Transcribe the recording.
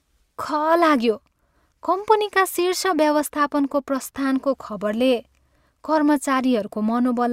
दुख लाग्यो कम्पनीका शीर्ष व्यवस्थापनको प्रस्थानको खबरले कर्मचारीहरूको मनोबललाई